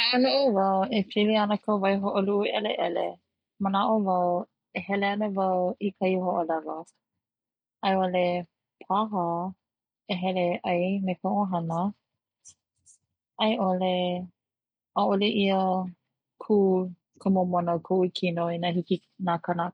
noʻonoʻo wau e pili ana ka waihoʻoluʻu ʻeleʻele manaʻo wau e hele ana wau i kahi hoʻolewa, aiʻole paha e hele ʻai me ka ʻohana aiʻole ʻaʻole ia kū ka momona o koʻu kino ina hiki na kanaka